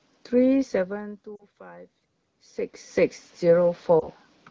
three seven two five six six zero four